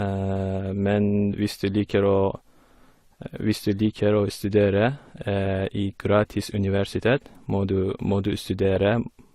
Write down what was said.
Men hvis du liker å hvis du liker å studere i gratis universitet, må du må du studere m